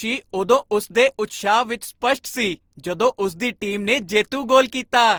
ਉਦੋਂ ਉਸ ਦੇ ਉਤਸ਼ਾਹ ਵਿੱਚ ਸਪੱਸ਼ਟ ਸੀ ਜਦੋਂ ਉਸ ਦੀ ਟੀਮ ਨੇ ਜੇਤੂ ਗੋਲ ਕੀਤਾ।